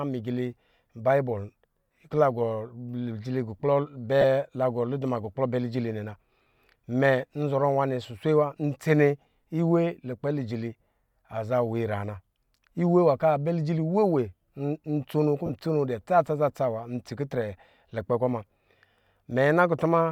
amiɔili bayibɔ liduma gɔ kplɔ bɛ lijili nɛ na imɛ nzɔr ɔ nwani suswe wa, ntsene iwe lukpɛ lijili aza nwa ira na, iwe nwa kɔ abɛ lijili weewe ntsono kɔ ntsono tsatsatsa wa, ntsikɛtrɛ lukpɛ kɔ muna. Mɛ na kutuma mɛ